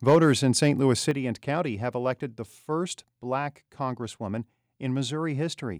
Voters in St. Louis City and County have elected the first black Congresswoman in Missouri history.